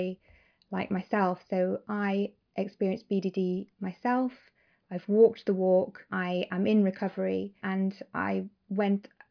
like myself. So I experienced BDD myself. I've walked the walk. I am in recovery and I went